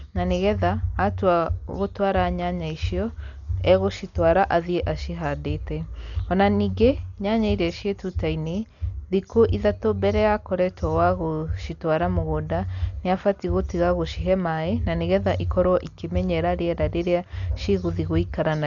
na nĩgetha atua gũtwara nyanya icio, rgũcitwara athiĩ ahandĩte, ona ningĩ, nyanya iria ciĩ tuta-inĩ, thikũ ithatũ mbere ya akoretwo wagũcitwara mũgũnda, nĩ abatie gũtiga gũcihe maĩ na nĩgetha ikorwo ikĩmenyera rĩera rĩrĩa cigũthiĩ gũikara